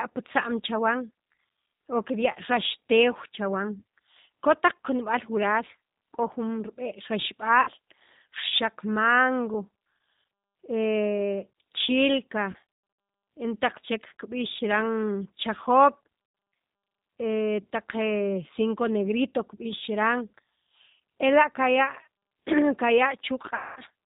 ya' pi tza'm chawan o kirya' rax teew chawan ko taq kunub'al wural k'o jun rib'e' raxb'al rixaq mango, chilca en taq chek kib'ix chiran chajoob', taq cinco negrito kib'ix chiran ela' kaya' chu' q'a'